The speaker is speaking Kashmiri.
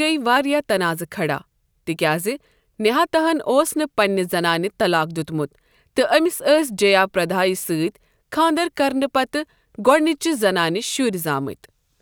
گٔیۍ واریٛاہ تناضہٕ کھڑا، تِكیازِ نہاتا ہَن اوس نہٕ پننہِ زنانہِ طلاق دِیُتمُت تہٕ أمِس ٲسۍ جیا پردایہ سۭتۍ خانٛدَر کرنہٕ پتہٕ گۄٕڈنِچہِ زنانہِ شُرۍ زامٕتۍ ۔